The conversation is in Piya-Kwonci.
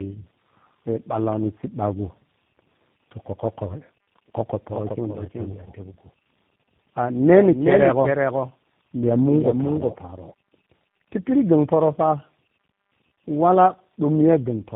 ɓalloni siɓɓa gho tu khu kokkho woh wah kokkho poro kei weh nidita tebgho neh ni kyeregho ni diya munghe paro tipidi gheng poro ga wala ɓou miya ghenyi